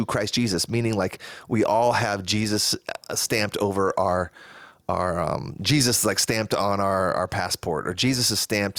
Christ Jesus, meaning like we all have Jesus uh, stamped over our our um, Jesus is like stamped on our our passport, or Jesus is stamped